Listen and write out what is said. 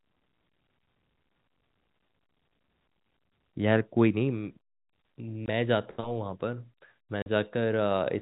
यार कोई नहीं म- मैं जाता हूँ वहां पर मैं जाकर अ,